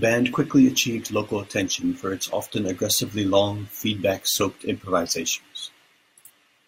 band quickly achieved local attention for its often aggressively long, feedback-soaked improvisations.